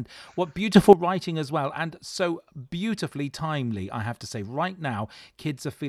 what beautiful writing as well. And so beautifully timely, I have to say. Right now, kids are feeling